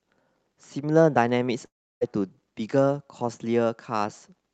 similar dynamics to bigger costlier cars